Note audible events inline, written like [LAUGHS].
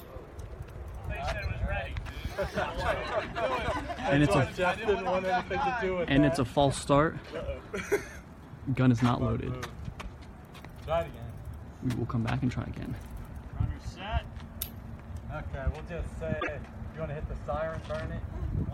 They said it was ready. [LAUGHS] and it's a Jeff didn't want anything to do with And that. it's a false start. Gun is not loaded. Try it again. We will come back and try again. Runner set. Okay, we'll just say, you want to hit the siren, turn it?